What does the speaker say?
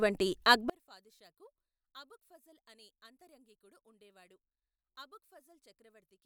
అక్బరు ఫాదుషాకు అబుక్ ఫజల్ అనే అంతరంగికుడు ఉండేవాడు అబుక్ ఫజల్ చక్రవర్తికి